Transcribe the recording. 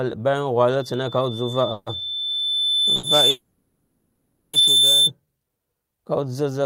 bayana ghulitisane kawucle juwa vaa va etsa wucle va wu ete jasaka